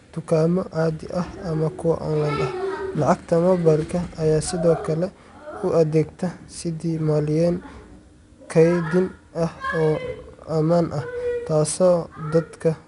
dukaamo caadi ah ama kuwa online ah. Lacagta mobilka ayaa sidoo kale u adeegta sidii meeleyn kaydin ah oo amaan ah, taasoo dadka